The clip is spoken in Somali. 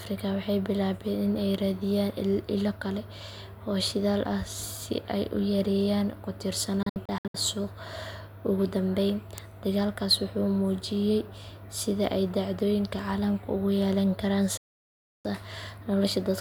Afrika waxay bilaabeen in ay raadiyaan ilo kale oo shidaal ah si ay u yareeyaan ku tiirsanaanta hal suuq. Ugu dambayn dagaalkaas wuxuu muujiyay sida ay dhacdooyinka caalamka ugu yeelan karaan ah nolasha dadka